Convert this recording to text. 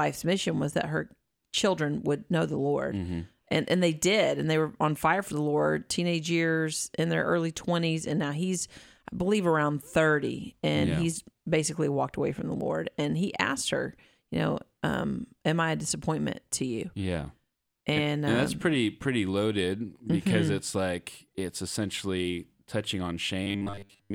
life's mission was that her children would know the Lord. Mm-hmm. And, and they did. And they were on fire for the Lord, teenage years, in their early 20s. And now he's, I believe, around 30. And yeah. he's basically walked away from the Lord. And he asked her, you know, um, am I a disappointment to you? Yeah. And, and that's um, pretty pretty loaded because mm-hmm. it's like it's essentially touching on shame, like